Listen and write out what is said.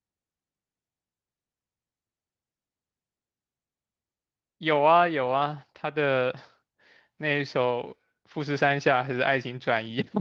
有啊有啊，他的那一首《富士山下》还是《爱情转移》，